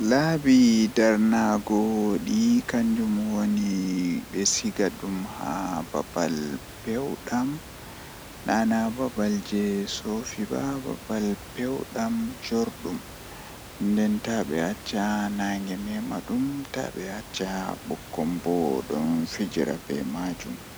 ɗemle ɗuɗɗum belɗum nden welnde masin Ko sabu ngal, warti ɓe heɓata moƴƴi e laawol e soodun nder ɗam, hokkataa e fowru e tawti laawol, jeyaaɓe e waɗtude caɗeele. Ko tawa warti ɓe heɓata moƴƴi e maɓɓe e laawol ngal tawa kuutorde kafooje ɓe, yaafa ɓe njogi saɗde e heɓuɓe. Warti wondi kaɓɓe njahi loowaaji ngam jooɗuɓe ɗe waawataa e waɗtuɗe ko wi'a e waɗtude.